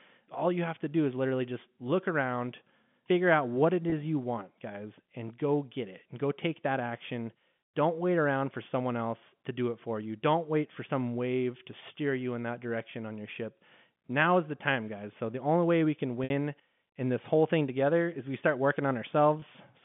All you have to do is literally just look around, figure out what it is you want, guys, and go get it and go take that action. Don't wait around for someone else to do it for you. Don't wait for some wave to steer you in that direction on your ship. Now is the time, guys. So, the only way we can win in this whole thing together is we start working on ourselves.